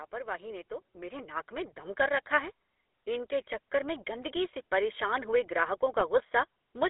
लापरवाही ने तो मेरे नाक में दम कर रखा है, इनके चक्कर में गंदगी से परेशान हुए ग्राहकों का गुस्से मुझ